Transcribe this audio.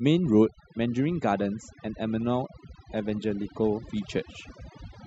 Mayne Road Mandarin Gardens and Emmanuel Evangelical Free Church